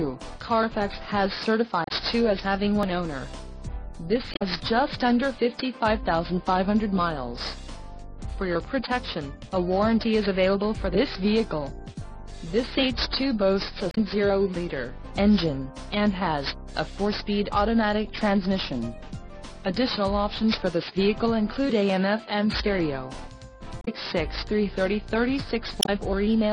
Carfax has certified H2 as having one owner. This has just under 55,500 miles. For your protection, a warranty is available for this vehicle. This H2 boasts a 6.0-liter engine, and has a 4-speed automatic transmission. Additional options for this vehicle include AM-FM stereo, 866-330-3645 or email